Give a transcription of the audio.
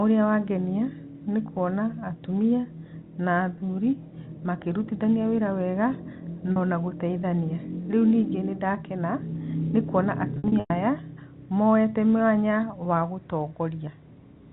Ũrĩa wangenia, nĩ kuona atumia na athuri makĩtutithania wĩra wega nona gũteithania. Rĩu ningĩ nĩ ndakena nĩ kuona atumia aya moete mwanya wa gũtongoria.